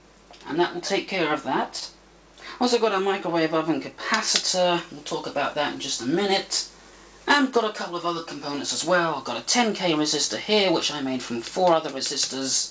and that will take care of that. Also got a microwave oven capacitor, we'll talk about that in just a minute. And got a couple of other components as well. I've Got a 10k resistor here, which I made from four other resistors.